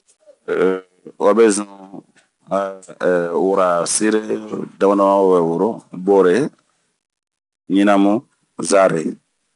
wabezun ehh a wara sire dama dama wa we woro, boreɲin, amu, zare,